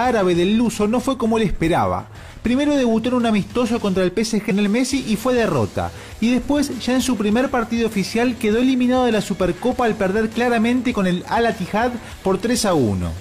árabe del luso no fue como él esperaba. Primero debutó en un amistoso contra el PSG Lionel Messi y fue derrota. Y después, ya en su primer partido oficial, quedó eliminado de la Supercopa al perder claramente con el Al Atihad por 3 a 1.